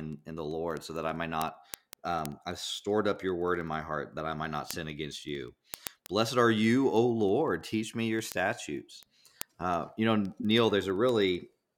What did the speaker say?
in in the Lord, so that I might not um, I've stored up your word in my heart that I might not sin against you. Blessed are you, O Lord, teach me your statutes. Uh, you know, Neal, there's a really